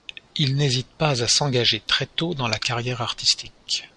Il n'hésite pas à s'engager très tôt dans la carrière artistique.